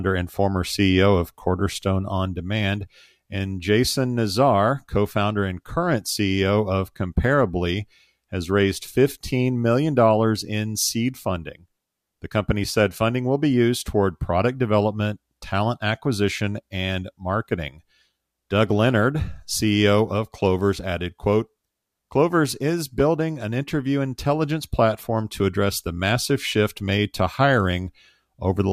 and former CEO of Cornerstone OnDemand, and Jason Nazar, co founder and current CEO of Comparably, has raised $15 million in seed funding. The company said funding will be used toward product development, talent acquisition, and marketing. Doug Leonard, CEO of Clover's, added, quote, Clovers is building an interview intelligence platform to address the massive shift made to hiring over the